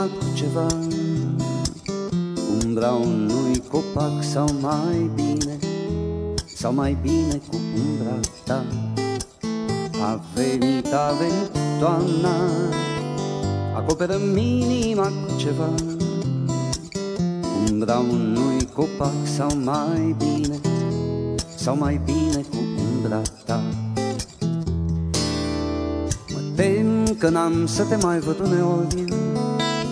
cu ceva Umbra unui copac sau mai bine Sau mai bine cu umbra ta A venit, a venit toamna Acoperă-mi inima cu ceva Umbra unui copac sau mai bine Sau mai bine cu umbra ta tem că n-am să te mai văd uneori